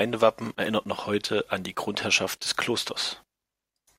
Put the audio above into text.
Gemeindewappen erinnert noch heute an die Grundherrschaft des Klosters.